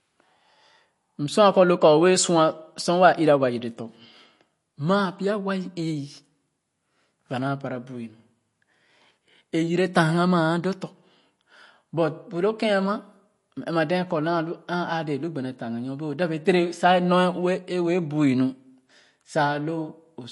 msua kɔ lo ka o wee sua sor waa ii-ra wa yere tɔ̃ maa pya wa ii ba naa para bu nor é yere taaga maa a dɔ tɔ̃ but bu lo ken ama m ema dɛɛ kɔ naa bu ãã naa ãã dee lu gbene tagaa nyɔɔ bee o dap ye tere sa ye nue